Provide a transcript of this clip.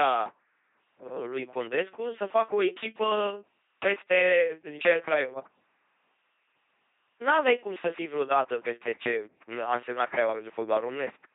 Uh, lui Condescu să facă o echipă peste, zicea el, Craiova. N-aveai cum să fii vreodată peste ce a însemnat Craiova pentru fotbal românesc.